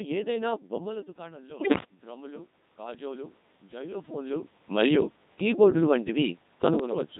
ఏదైనా బొమ్మల దుకాణంలో డ్రమ్లు, కాజోలు, జైలోఫోన్లు మరియు కీబోర్డులు వంటివి కనుగొనవచ్చు.